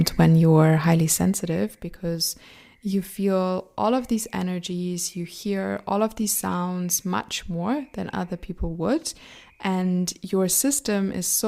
when you're highly sensitive because you feel all of these energies, you hear all of these sounds much more than other people would. And your system is